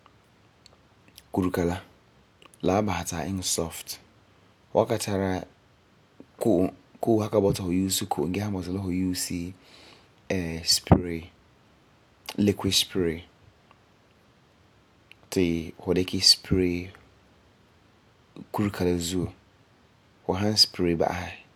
kurega la, la wan basɛ ti a iŋɛ soft. Hu san ka tara ko'om gee san bɔna la fu use liquid spray ri fu dikɛ spray kurega la zuo. Hu san spray ba'asɛ